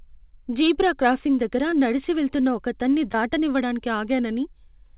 zebra crossing దగ్గర నడిచి వెళ్తున్న ఒకతణ్ణి దాటనివ్వడానికి ఆగానని,